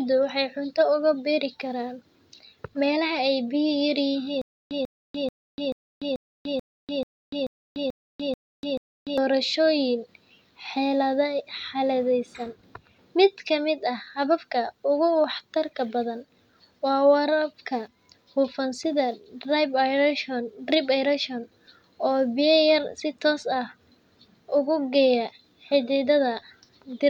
waxay cunto uga beeri karaan meelaha ay biyo yaryihiin doorashooyin xeeladaysan. Mid ka mid ah hababka ugu waxtarka badan waa waraabka hufan sida drip irration, oo biyo yar si toos ah ugu geeya xididdada